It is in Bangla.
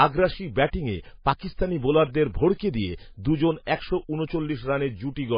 আগ্রাসী ব্যাটিংয়ে পাকিস্তানি বোলারদের ভড়কে দিয়ে দুজন একশো উনচল্লিশ রানের জুটি